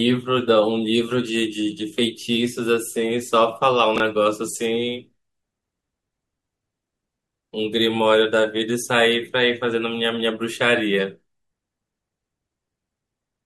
livro, da- um livro de, de, de feitiços, assim. Só falar um negócio, assim. um grimório da vida e sair pra ir fazendo minha, minha bruxaria.